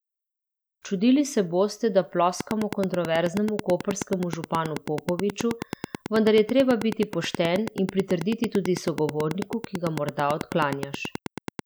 Čudili se boste, da ploskamo kontroverznemu koprskemu županu Popoviču, vendar je treba biti pošten in pritrditi tudi sogovorniku, ki ga morda odklanjaš.